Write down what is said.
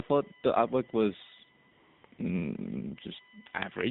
thought the artwork was mm, just average.